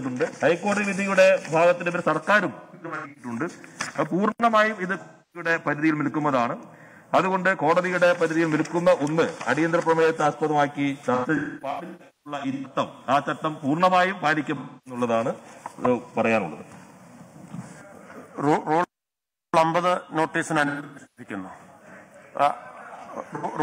കൊടുത്തിട്ടുണ്ട് ഹൈക്കോടതി വിധിയുടെ ഭാഗത്തിന് ഇവർ സർക്കാരും അപ്പീൽ നൽകിയിട്ടുണ്ട് പൂർണ്ണമായും ഇത് പരിധിയിൽ നിൽക്കുന്നതാണ് അതുകൊണ്ട് കോടതിയുടെ പരിധിയിൽ നിൽക്കുന്ന ഒന്ന് അടിയന്തര പ്രമേയത്തെ ആസ്പദമാക്കി ചർച്ച ചെയ്യാൻ പാടില്ല എന്നുള്ള ഈ ചട്ടം ആ ചട്ടം പൂർണ്ണമായും പാലിക്കപ്പെടണം എന്നുള്ളതാണ് പറയാനുള്ളത് അമ്പത് നോട്ടീസിന് അനുമതി നിഷേധിക്കുന്നു